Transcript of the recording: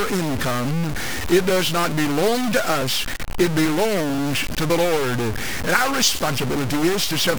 our income. It does not belong to us, it belongs to the Lord. And our responsibility is to separate